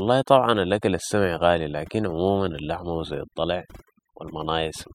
والله طبعاً الاكل السمح غالي لكن عموماً اللحمة و ذي الضلع و المنايص و